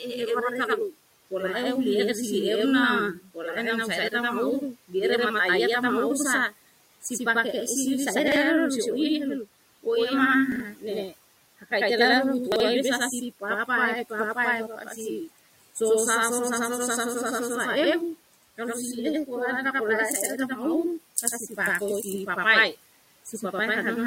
heru kalu kola eu lieli sili eru na koal'e na uase reta mauru. Liere mataiya ta mauru sa si pake isisu saere aro rusi ehuye helu, woyama ne hakaitela hutuwai me sa si papa'e papa'e papasi sosa, sosa, sosa, sosa, sosa ehu, kali siliehu kurae ta kurae saere tamaoru sa si pakoe si papae, si papae hana